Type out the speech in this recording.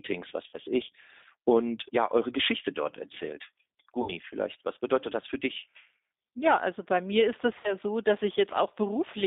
Meetings, was weiß ich, und ja, eure Geschichte dort erzählt. Guni, vielleicht, was bedeutet das für dich? Ja, also bei mir ist es so, dass ich jetzt auch beruflich